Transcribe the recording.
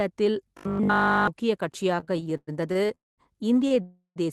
தமிழ்நாட்டின் முக்கியக் கட்சியாக இருந்தது இந்திய